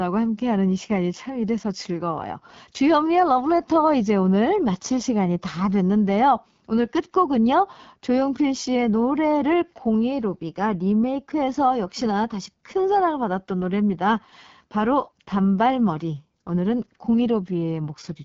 함께하는 이 시간이 참 이래서 즐거워요. 주현미의 러브레터 이제 오늘 마칠 시간이 다 됐는데요. 오늘 끝곡은요. 조용필 씨의 노래를 공예 로비가 리메이크해서 역시나 다시 큰 사랑을 받았던 노래입니다. 바로 단발머리. 오늘은 공이로비의 목소리로